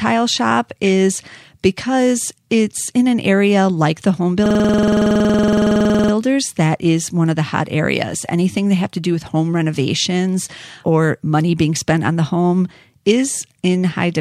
tile shop is because it's in an area like the home builders that is one of the hot areas. Anything they have to do with home renovations or money being spent on the home is in high